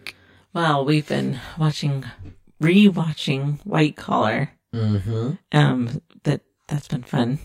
Well, we've been watching, rewatching White Collar. Mm-hmm. Um, that that's been fun,